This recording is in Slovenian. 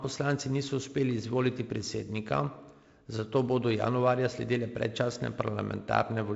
poslanci niso uspeli izvoliti predsednika, zato bodo januarja sledile predčasne parlamentarne